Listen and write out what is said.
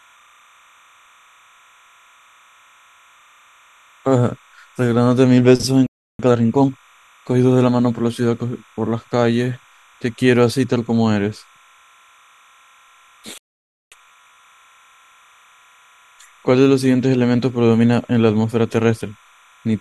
Ajá. Regalándote mil besos en cada rincón, cogidos de la mano por la ciudad, co- por las calles, te quiero así tal como eres. ¿Cuál de los siguientes elementos predomina en la atmósfera terrestre?